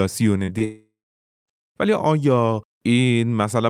فیبریلاسیون دهلیزی ولی آیا این مثلا